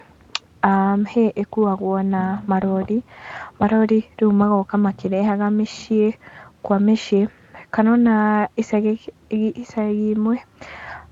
hay ĩkuwagwo na marori, marori magoka makĩrehaga mĩciĩ kwa mĩciĩ, kana ona icagi imwe,